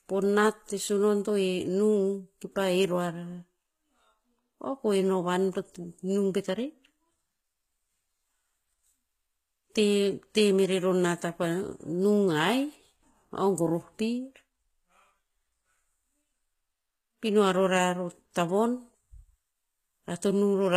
Po nat e sunon to he nung o kipa he ro arar. O koeh o novan to nung pet arar. Te- te merer o nat a pa nung haih. O goroh pir. Pino a rorar o tavon. Ear to nung ror